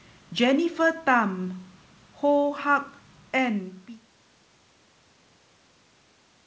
Jennifer Tham Ho Hak Ean Peter and P Krishnan